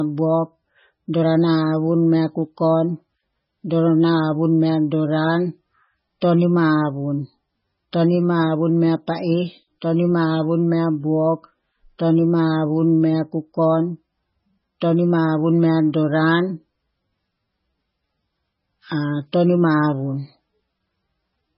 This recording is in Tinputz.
buok, doran a havun mea kukon, doran a havun mea doran, tonium a havun. Tonium a havun mea pa'eh, tonium a havun mea buok, tonium a havun mea kukon, tonium a havun mea doran, a, tonium a havun